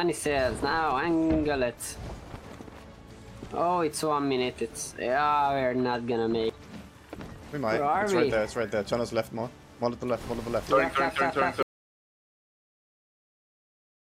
Many sails, now angle it. Oh, it's one minute, it's... Yeah, we're not gonna make We might. Where it's right there, it's right there. Channel's left more. One to the left, one to the left. Turn, turn, turn, turn, it.